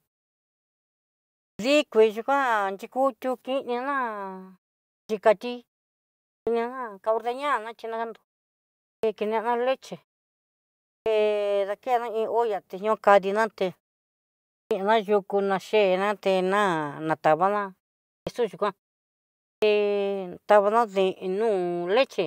Dikui yu jan xhikutió kininá xhikani xhinajan ka ordeñarna ka xhidakando, kinena leche dakenna iin olla ti nokadiñaté tina yukuna chena, tena natavana queso chugan, tavana deen nu'u leche